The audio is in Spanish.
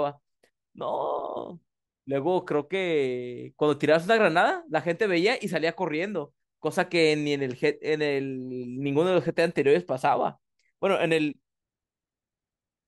No. Luego creo que cuando tirabas una granada, la gente veía y salía corriendo, cosa que ni en el, G- en el ninguno de los GT anteriores pasaba. Bueno, en el